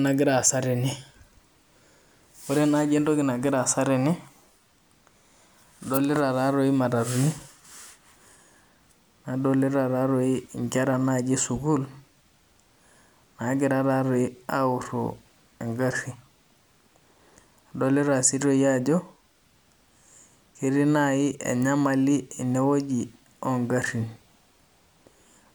nagira aasa tene ore mai entoki nagira aasa tene adolita imatatuni nadolta nkwra esukul nagira aoro ngarin adolta ajo etii nai enyamali ongarin